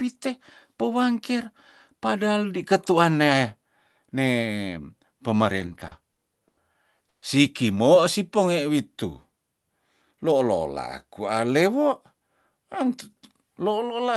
te pewangker padahal di ketuan nea ne pemerintah sikimo siponge witu lolola kula lewo lang tut lolola